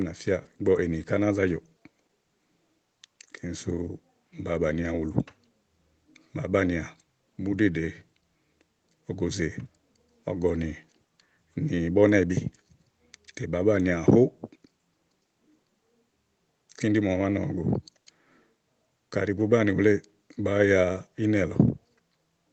na fíàà ígbɔ ènì ká na za jɔ̀ɔ̀ kíni sú bàa bànià wùlù bàá banìià wùlù bàá banìià búɖìɖe ògòzè, ɔ̀gɔ̀nì nì bɔ̀nɛ́bitè bàá banìià ho kíni ɖi màa ɔmi wá nɔ òwo go. kàɖi bùú banìí wuléè bàáa ya ínɛ̀ lɔ